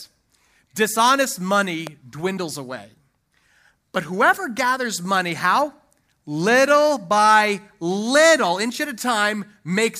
dishonest money dwindles away. But whoever gathers money, how? Little by little, inch at a time, makes